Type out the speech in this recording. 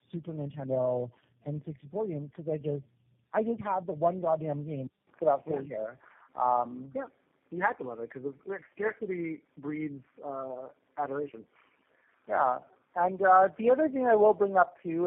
Super Nintendo and 64 games because I just I just had the one goddamn game for that whole yeah. year. Um, yeah, you had to love it because like, scarcity breeds uh, adoration. Yeah, and uh, the other thing I will bring up too